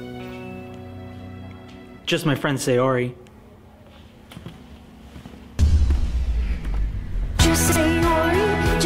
Just my friend Sayori. Just Sayori,